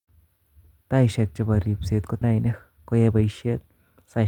Taisheek chepo ripseet kotoreti chemungarainik koyai poisheet